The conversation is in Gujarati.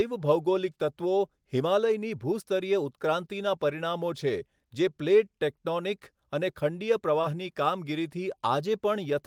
જૈવભૌગોલિક તત્ત્વો હિમાલયની ભૂસ્તરીય ઉત્ક્રાંતિના પરિણામો છે જે પ્લેટ ટેક્ટોનિક અને ખંડીય પ્રવાહની કામગીરીથી આજે પણ